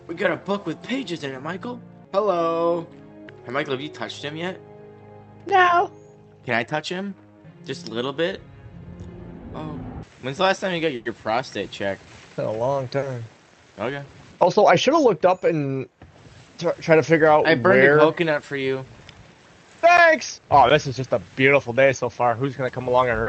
We got a book with pages in it, Michael. Hello. Hey, Michael, have you touched him yet? No. Can I touch him? Just a little bit? Oh. When's the last time you got your prostate checked? It's been a long time. Okay. Also, I should have looked up and try to figure out I burned where... a coconut for you. Thanks! Oh, this is just a beautiful day so far. Who's gonna come along and ruin